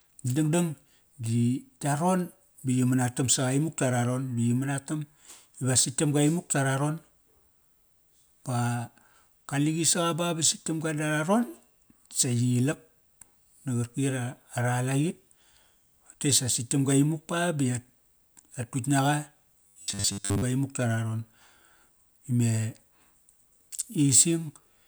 Dangdang di yaron ba yi manatam saqa imuk tararon. Ba yi manatam ive sitkam ga imuk tararon. Ba qa, kaliqi saqa ba, ba sitkam ga dararon, sa yi i lak, na qarkit at, aralaqit. Tote sa sitkam ga imuk pa ba ya, ya tutk naqa. Isa satkam ga imuk tararon. Ime, ising,